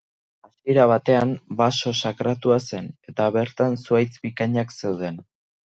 Hasiera batean, baso sakratua zen eta bertan zuhaitz bikainak zeuden.